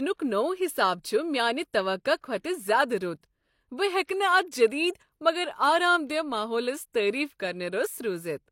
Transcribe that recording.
کچنک نوٚو حساب چھ میانہ توقع کھۄتہٕ زیادٕ رُت۔ بہٕ ہیکہٕ نہٕ اتھ جدید مگر آرام دہ ماحولس تعریف کرنہ رُس روزِتھ۔